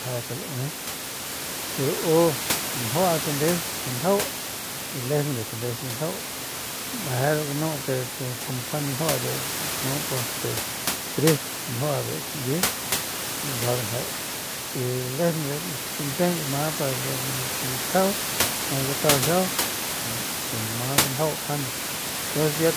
njajau ke laui kun ameju gasau u pero u njua kandeus janjau y lejen de kandeus ganjau meje ru ganu ke ke kumu njua ganup grip njua biu ñkius bandua janjau y lejeng biu tanpiay ama pa ntjajau ma gatajau ljiajau ama ganjau njuande pus ya